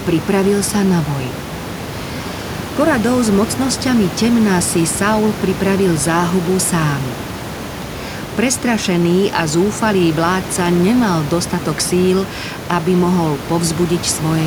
pripravil sa na boj. Poradou s mocnosťami temná si Saul pripravil záhubu sám. Prestrašený a zúfalý vládca nemal dostatok síl, aby mohol povzbudiť svoje